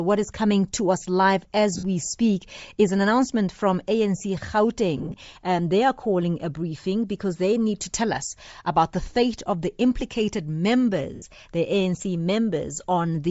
what is coming to us live as we speak is an announcement from ANC Gauteng. and they are calling a briefing because they need to tell us about the fate of the implicated members, the ANC members, on